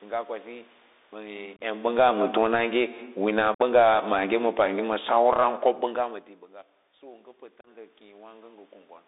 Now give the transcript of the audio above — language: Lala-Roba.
təngaa kwasi em ɓə ngga ma tonage wina ɓəngga maaye ma paage ma sauran kobbəngga matí bəngga u ngə pəta ngə keẽ waãgo ngə konggo n ɗa